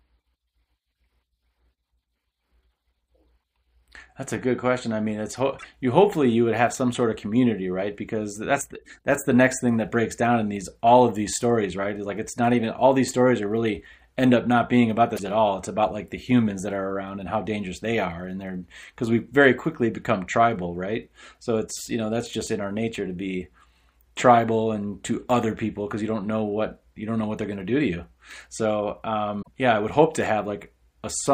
That's a good question. I mean, it's ho- you. Hopefully, you would have some sort of community, right? Because that's the, that's the next thing that breaks down in these all of these stories, right? It's like it's not even all these stories are really end up not being about the at all. It's about like the humans that are around and how dangerous they are, and they're because we very quickly become tribal, right? So it's you know that's just in our nature to be tribal and to other people because you don't know what you don't know what they're going to do to you. So um, yeah, I would hope to have like a